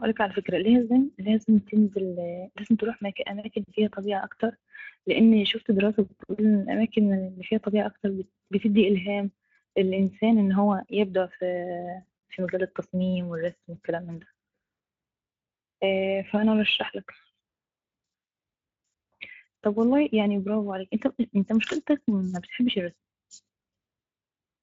أقولك على فكرة لازم لازم تنزل لازم تروح مك- أماكن فيها طبيعة أكتر لأن شفت دراسة بتقول إن الأماكن اللي فيها طبيعة أكتر بت- بتدي إلهام للإنسان إن هو يبدع في في مجال التصميم والرسم والكلام من ده آه، فأنا أرشح لك طب والله يعني برافو عليك أنت أنت مشكلتك ما بتحبش الرسم